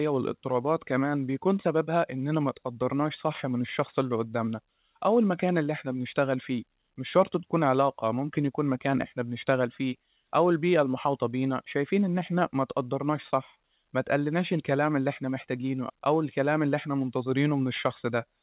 والاضطرابات كمان بيكون سببها إننا ما تقدرناش صح من الشخص اللي قدامنا أو المكان اللي إحنا بنشتغل فيه مش شرط تكون علاقة ممكن يكون مكان إحنا بنشتغل فيه أو البيئة المحاوطة بينا شايفين إن إحنا ما تقدرناش صح ما تقلناش الكلام اللي إحنا محتاجينه أو الكلام اللي إحنا منتظرينه من الشخص ده